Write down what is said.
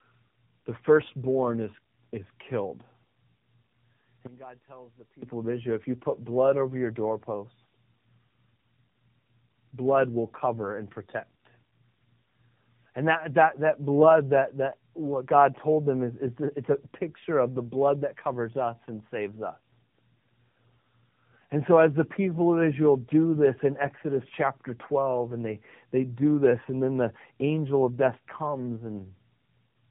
The firstborn is, is killed. And God tells the people of Israel, if you put blood over your doorposts, blood will cover and protect. And that, that, that blood, that, that what God told them is, is that it's a picture of the blood that covers us and saves us. And so, as the people of Israel do this in Exodus chapter 12, and they, they do this, and then the angel of death comes, and